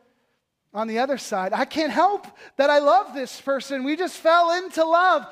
on the other side, I can't help that I love this person. We just fell into love.